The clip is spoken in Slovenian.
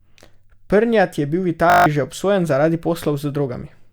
Prnjat je bil v Italiji že obsojen zaradi poslov z drogami.